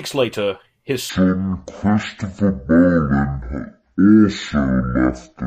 later, his son Christopher Bolin also left the